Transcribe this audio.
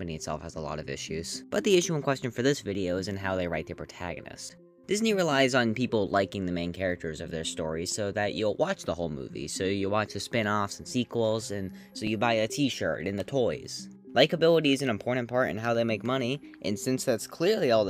itself has a lot of issues. But the issue in question for this video is in how they write their protagonist. Disney relies on people liking the main characters of their stories so that you'll watch the whole movie, so you watch the spin-offs and sequels, and so you buy a t-shirt and the toys. Likability is an important part in how they make money, and since that's clearly all